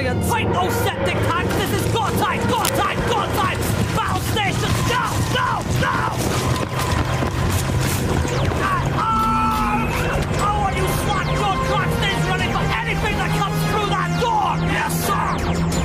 aliens! Fight those septic tanks! This is god time! god time! god time! Battle stations! Now! Now! Now!